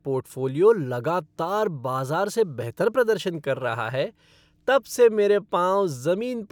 portfolio लगातार बाज़ार से बेहतर प्रदर्शन कर रहा है तब से मेरे पाँव ज़मीन